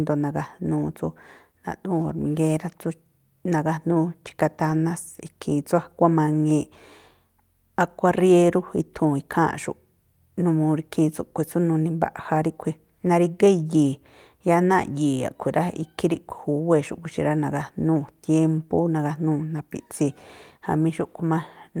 ríndo̱o nagájnúú tsú naꞌthúu̱n ormigérá, tsú nagájnúú chikatánás, ikhiin tsú akuáán maŋi̱iꞌ. Akuáán riérú ithuu̱n ikháa̱nꞌxu̱ꞌ. Numuu rí ikhii tsúꞌkhui̱ tsú nuni̱ mbaꞌja ríꞌkhui̱, narígá yi̱i̱, yáá náa̱ꞌ yi̱i̱ a̱ꞌkhui̱ rá, ikhí ríꞌkhui̱ xúꞌkhui̱ xi rá, nagájnúu̱, tiémpú ú nagájnúu̱ napi̱ꞌtsii̱. Jamí xúꞌkhui̱ má